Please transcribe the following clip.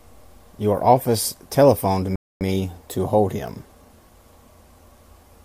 Your office telephoned me to hold him.